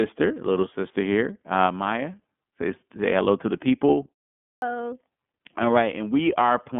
sister, little sister here, uh, Maya. Say, say hello to the people. Hello. All right, and we are